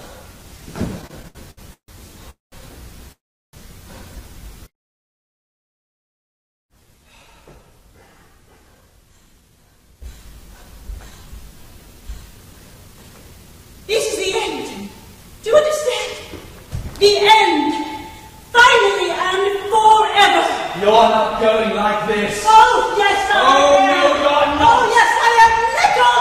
You're not going like this. Oh, yes, I Oh, am. no, you